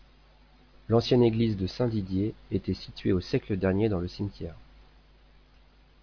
L'ancienne église Saint-Didier était située au siècle dernier dans le cimetière.